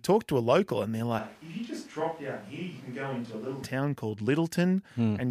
talked to a local, and they're like, if you just drop down here, you can go into a little town called Lyttelton hmm. and